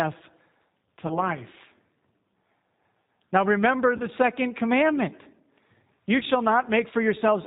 death to life. Now remember second commandment You shall not make for yourselves